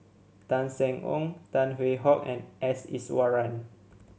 Tan Seng Yong Tan Hwee Hock and S Iswaran